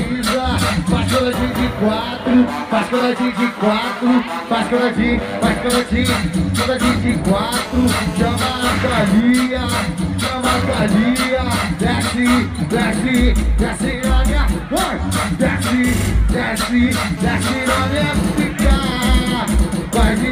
Thaísa Faz coladinho de quatro Faz coladinho de quatro Faz coladinho, faz coladinho Coladinho de quatro Chama a Thalia Chama a Thalia Desce, desce, desce na minha Desce, desce, desce na minha